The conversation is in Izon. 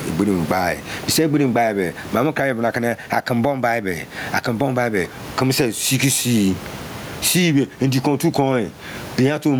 bo gba yi bisi egberi mini gbayi bẹ. Akenboom bai aken boom bai be kimi sẹ si ki si yi siyi be endi kọn-otu kọnyị. Eya-otu